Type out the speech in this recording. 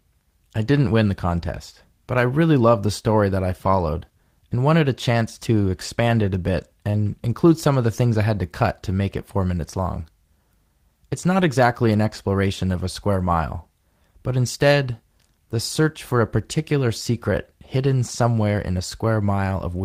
I didn't win the contest, but I really loved the story that I followed and wanted a chance to expand it a bit and include some of the things I had to cut to make it four minutes long. It's not exactly an exploration of a square mile, but instead, the search for a particular secret hidden somewhere in a square mile of